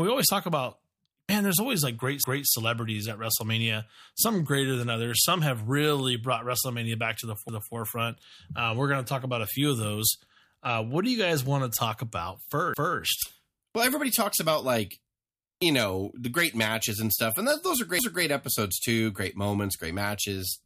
we always talk about man, there's always like great celebrities at WrestleMania, some greater than others. Some have really brought WrestleMania back to the forefront. Uh, we're going to talk about a few of those. Uh, what do you guys want to talk about first? Well, everybody talks about like, you know, the great matches and stuff. And those are great episodes too, great moments, great matches,